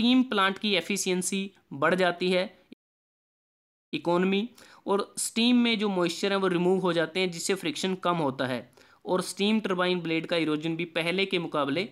stem plant की efficiency बढ़ जाती है इकोनमी और स्टीम में जो मॉइस्चर है वो रिमूव हो जाते हैं जिससे फ्रिक्शन कम होता है और स्टीम टर्बाइन ब्लेड का इरोजन भी पहले के मुकाबले